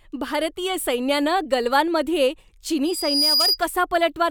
भारतीय सैन्यानं गलवानमध्ये चिनी सैन्यावर कसा पलटवार